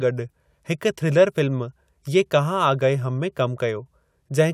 गॾु हिकु thriller film Ye Kahan Aa Gaye Hum में कमु कयो जंहिं